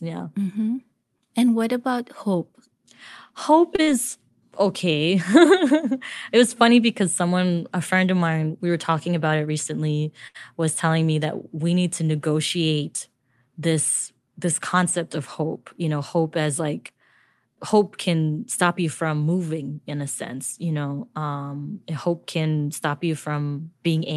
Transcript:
Yeah. Mm-hmm. And what about hope? Hope is okay. it was funny because someone, a friend of mine, we were talking about it recently, was telling me that we need to negotiate this this concept of hope, you know, hope as like hope can stop you from moving in a sense, you know, um, hope can stop you from being